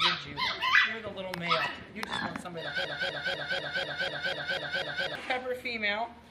did you. You're the little male. You just want somebody to hold and pepper female.